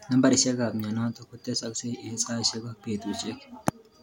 Nambarishek ab mnyenotok kotesaksei eng saishek ak betushek.